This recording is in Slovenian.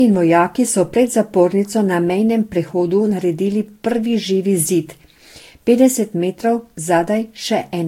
in vojaki so pred zapornico na mejnem prehodu naredili prvi živi zid, petdeset metrov zadaj še